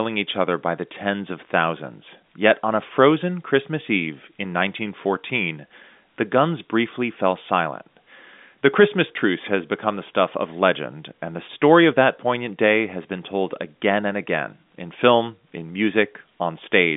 each other by the tens of thousands. Yet on a frozen Christmas Eve in 1914, the guns briefly fell silent. The Christmas truce has become the stuff of legend, and the story of that poignant day has been told again and again in film, in music, on stage.